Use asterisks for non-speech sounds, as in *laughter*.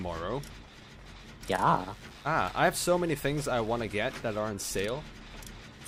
tomorrow. Yeah. Ah, I have so many things I want to get that are on sale. *laughs*